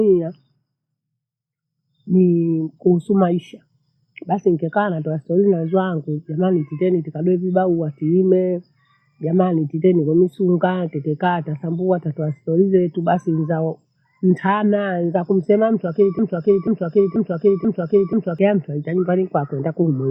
nii kuhusu maisha. Basi nikekaa natoa historia zangu jamani tukeni tukage vibaua tuyime. Jamani tuteni kwemisunga tetekata sambua tata wasipouzetu basi nidhao. Ntana zakumsema mtu, wakiu yamtho taninyumbani kwako enda kumuuza.